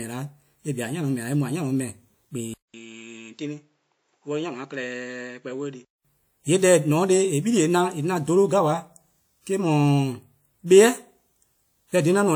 'de weh, eh kpa 'o 'nyanu :beh 'da 'weh kpeen 'tene, or 'ye 'nyanu-a klehkpehn 'di. :yee' deh :eh ne-a 'o :neheh' :eh na-a dholo, eh-: dhu 'bibi 'i. Deh :korn-a dhih 'de 'an